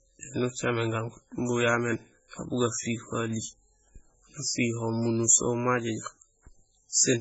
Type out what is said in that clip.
Éni ucaméén gaŋoot imbi uyaméénn, aw bugafihohali, nufiho munusohum majajak, sin